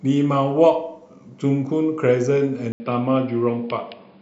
Limau Walk Joo Koon Crescent and Taman Jurong Park